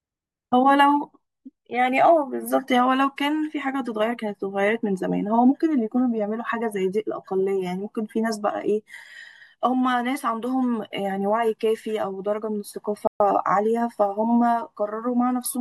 هو لو يعني اه بالظبط هو لو كان في حاجه تتغير كانت اتغيرت من زمان هو ممكن اللي يكونوا بيعملوا حاجه زي دي الاقليه يعني ممكن في ناس بقى ايه هم ناس عندهم يعني وعي كافي او درجه من الثقافه عاليه فهم قرروا مع نفسهم